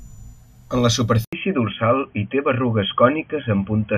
En la superfície dorsal hi té berrugues còniques amb puntes